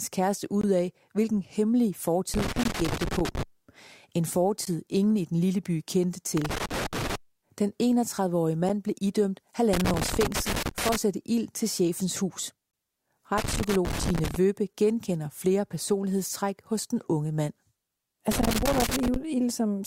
kæreste ud af, hvilken hemmelig fortid han gemte på. En fortid, ingen i den lille by kendte til. Den 31-årige mand blev idømt halvanden års fængsel for at sætte ild til chefens hus. Retspsykolog Tine Vøbe genkender flere personlighedstræk hos den unge mand. Altså han bruger i hvert fald ild som,